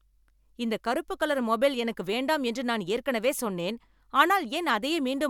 இந்த கருப்பு colour mobile எனக்கு வேண்டாம் என்று நான் ஏற்கனவே சொன்னேன் ஆனால் ஏன் அதையே மீண்டும்